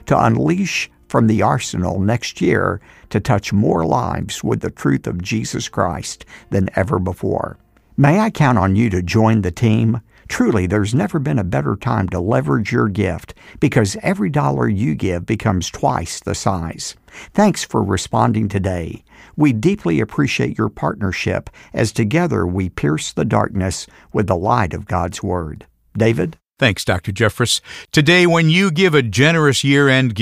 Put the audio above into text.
unleash from the arsenal next year to touch more lives with the truth of Jesus Christ than ever before. May I count on you to join the team? Truly, there's never been a better time to leverage your gift because every dollar you give becomes twice the size. Thanks for responding today. We deeply appreciate your partnership as together we pierce the darkness with the light of God's Word. David? Thanks, Dr. Jeffress. Today, when you give a generous year end